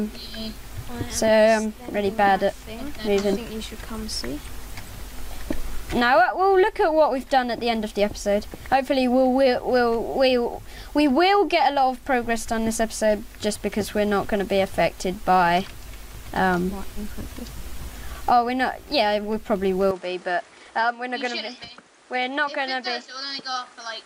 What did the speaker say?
so I'm really bad at moving. I think you should come see. No, uh, we'll look at what we've done at the end of the episode. Hopefully, we'll, we'll, we'll, we'll get a lot of progress done this episode just because we're not going to be affected by. Um, oh, we're not. Yeah, we probably will be, but um, we're not going to be. We're not going to be. it only go off for like